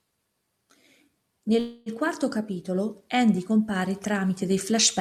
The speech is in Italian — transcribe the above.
Nel quarto capitolo, Andy compare tramite dei flashback